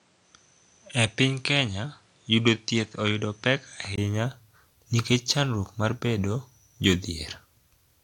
E piny Kenya, yudo thieth oyudo pek ahinya nikech chandruok mar bedo jodhier.